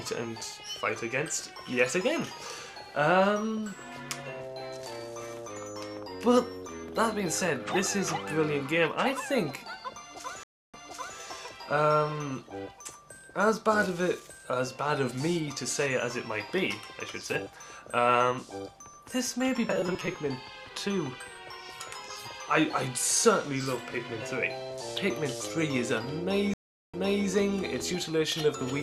and fight against yet again. Um, but that being said, this is a brilliant game. I think um, as bad of it, as bad of me to say as it might be, I should say, um, this may be better than Pikmin 2. I, I certainly love Pikmin 3. Pikmin 3 is amazing, its utilization of the Wii